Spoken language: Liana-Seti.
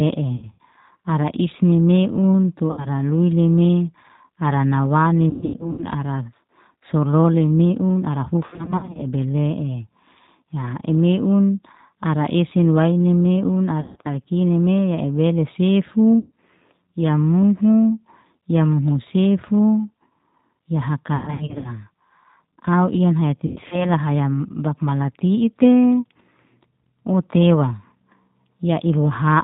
ara isne meun tu ara lui leme ara nawani meun, ara solili meun, ara huf nama'e ye ebele'e. Ya ei meun ara esen waine meun, ara takini me ya ebele sifu, ya muhu, yamu sefu, ya hakalayra, au ian hatti fela haya bak mala tite u tewa, ya ilu